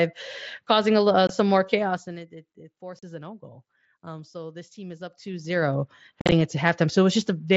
causing a, uh, some more chaos, and it, it, it forces an own goal. Um, so this team is up 2-0 heading into halftime. So it was just a very